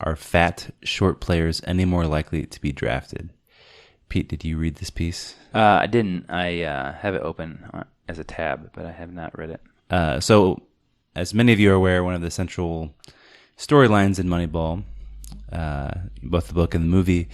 Are Fat, Short Players Any More Likely to Be Drafted? Pete, did you read this piece? Uh, I didn't. I uh, have it open uh, as a tab, but I have not read it. Uh, so, as many of you are aware, one of the central storylines in Moneyball uh, both the book and the movie,